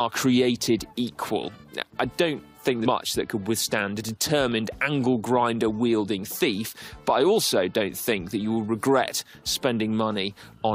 are created equal. I don't think there's much that could withstand a determined angle grinder wielding thief, but I also don't think that you will regret spending money on